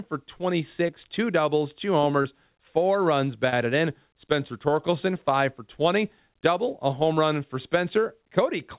for 26, two doubles, two homers, four runs batted in. Spencer Torkelson, five for 20, double, a home run for Spencer. Cody